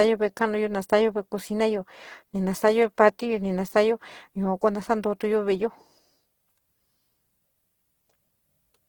staayo vele kanuyo, vele cocina yo, ni na staayo patíluyo nastayo santootuyo ve´eyo.